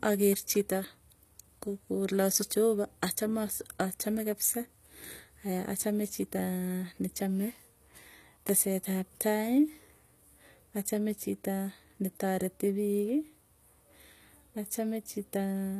aker chito kolasu jehova achame kapisa, achame chito nechame teset ap tai. Achame chito netoreti piik, achame chito